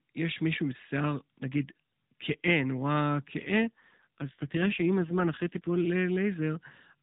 יש מישהו עם שיער, נגיד, כהה, נורא כהה, אז אתה תראה שעם הזמן, אחרי טיפול לייזר,